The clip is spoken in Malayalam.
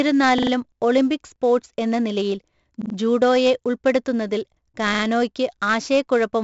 എന്നിരുന്നാലും, ഒളിമ്പിക് സ്‌പോർട്‌സ് എന്ന നിലയിൽ ജൂഡോയെ ഉൾപ്പെടുത്തുന്നതിൽ കാനോയ്ക്ക് ആശയക്കുഴപ്പമുണ്ടായിരുന്നു.